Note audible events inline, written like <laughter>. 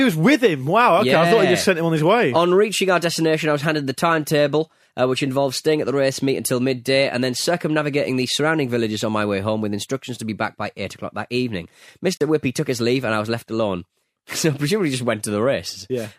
was with him. Wow. Okay, yeah. I thought he just sent him on his way. On reaching our destination, I was handed the timetable uh, which involves staying at the race meet until midday and then circumnavigating the surrounding villages on my way home with instructions to be back by 8 o'clock that evening. Mr. Whippy took his leave and I was left alone. <laughs> So presumably just went to the races. Yeah.